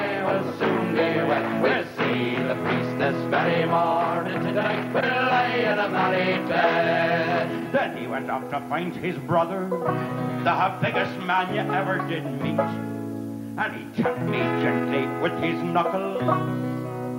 I will soon be wed. We'll see the priest this very morning tonight. We'll lie in a married bed. Then he went off to find his brother, the biggest man you ever did meet. And he tapped me gently with his knuckles